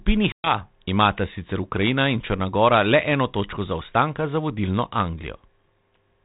skupini H imata sicer Ukrajina in Črna gora le eno točko zaostanka za vodilno Anglijo.